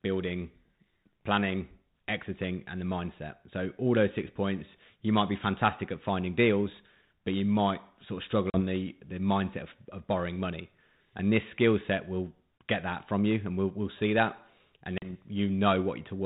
building, planning, exiting, and the mindset. So all those six points. You might be fantastic at finding deals, but you might sort of struggle the the mindset of, of borrowing money. And this skill set will get that from you, and we'll we'll see that, and then you know what to